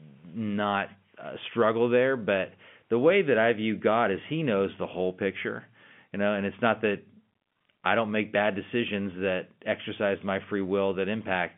not a struggle there. But the way that I view God is He knows the whole picture, you know, and it's not that I don't make bad decisions that exercise my free will that impact